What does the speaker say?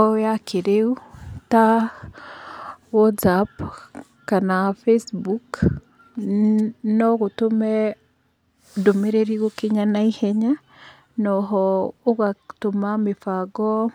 ya kĩrĩu ta Whatsapp, kana Facebook no gũtũme ndũmĩrĩri gũkinya naihenya, na o ho ũgatũma mĩbango